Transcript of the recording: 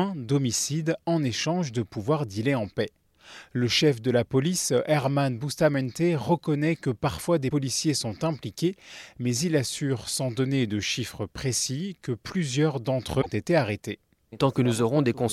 d'homicides en échange de pouvoir dealer en paix. Le chef de la police, Herman Bustamante, reconnaît que parfois des policiers sont impliqués, mais il assure, sans donner de chiffres précis, que plusieurs d'entre été arrêtés. Tant que nous aurons des